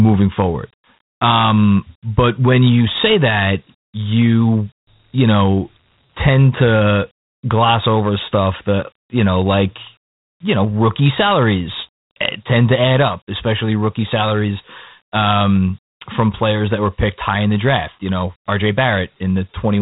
moving forward. Um but when you say that, you you know, tend to gloss over stuff that, you know, like, you know, rookie salaries eh, tend to add up, especially rookie salaries um, from players that were picked high in the draft. You know, RJ Barrett in the 21